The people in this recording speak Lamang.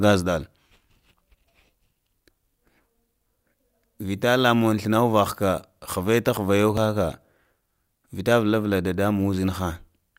zhəɗal vita la mahavaha həve ta hve kaga, vita vita dadaman uzhinha,